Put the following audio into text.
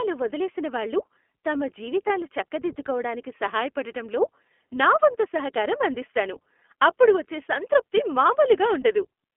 వదిలేసినవాళ్ళు తమ జీవితాలు చక్కదిద్దుకోడానికి సహాయపడటంలో నా వంతు సహకారం అందిస్తాను. అప్పుడు వచ్చే సంతృప్తి మామూలుగా ఉండదు!